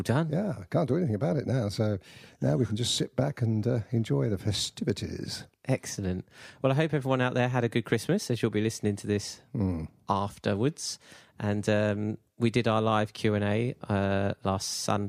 done? Yeah, I can't do anything about it now. So now we can just sit back and uh, enjoy the festivities. Excellent. Well, I hope everyone out there had a good Christmas as you'll be listening to this mm. afterwards. And um, we did our live Q&A uh, last Sunday,